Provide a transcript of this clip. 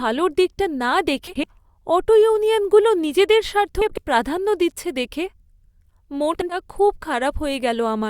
ভালোর দিকটা না দেখে অটো ইউনিয়নগুলো নিজেদের স্বার্থকে প্রাধান্য দিচ্ছে দেখে, মনটা খুব খারাপ হয়ে গেল আমার।